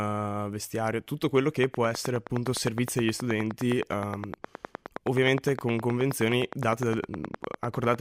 eh, vestiario, tutto quello che può essere appunto servizio agli studenti. Um, ovviamente con convenzioni date, accordate